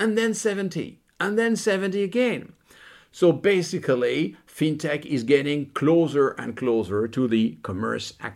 and then 70 and then 70 again. So basically, fintech is getting closer and closer to the commerce